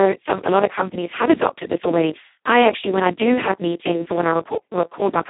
know some a lot of companies have adopted this already. I actually, when I do have meetings or when I report, record my